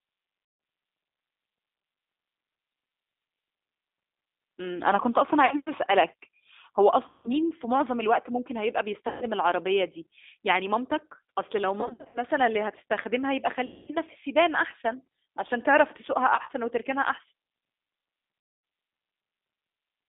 أمم، انا كنت اصلا عايزه اسالك هو اصلا مين في معظم الوقت ممكن هيبقى بيستخدم العربيه دي يعني مامتك اصل لو مامتك مثلا اللي هتستخدمها يبقى خلينا في السيدان احسن عشان تعرف تسوقها احسن وتركنها احسن